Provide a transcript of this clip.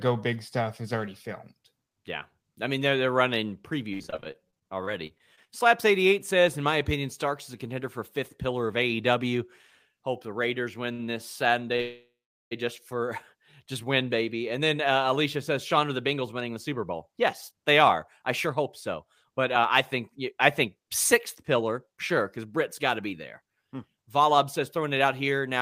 go big stuff is already filmed. Yeah. I mean, they're, they're running previews of it already. Slaps88 says, in my opinion, Starks is a contender for fifth pillar of AEW. Hope the Raiders win this Saturday just for just win, baby. And then uh, Alicia says, Sean, are the Bengals winning the Super Bowl? Yes, they are. I sure hope so. But uh, I think I think sixth pillar, sure, because Britt's got to be there. Valab says throwing it out here now,